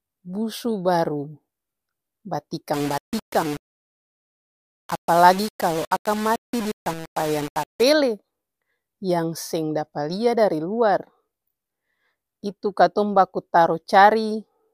busu baru batikang-batikang. Apalagi kalu akang mati ditampa yang tapele yang seng dapa lia dari luar itu katong baku taru cari